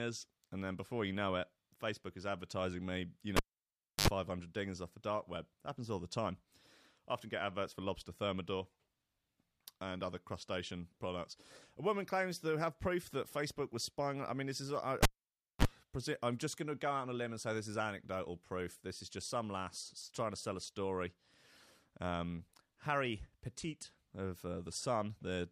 dingers, and then before you know it, Facebook is advertising me, you know, 500 dingers off the dark web? Happens all the time. Often get adverts for lobster thermidor and other crustacean products. A woman claims to have proof that Facebook was spying. I mean, this is I, I'm, I'm just going to go out on a limb and say this is anecdotal proof. This is just some lass trying to sell a story. Um, Harry Pettit of uh, the Sun, the